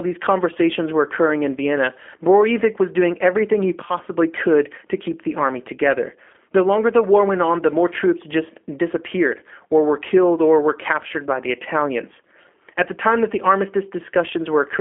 these conversations were occurring in Vienna, Boroevic was doing everything he possibly could to keep the army together. The longer the war went on, the more troops just disappeared, or were killed, or were captured by the Italians. At the time that the armistice discussions were